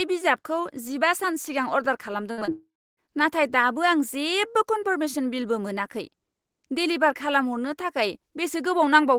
बिजाबखौ जिबा सान सिगां अर्डार खालामदोंमोन, नाथाय दाबो आं जेबो कन्फार्मेशन मेलबो मोनाखै! डेलिभार खालामहरनो थाखाय बेसे गोबाव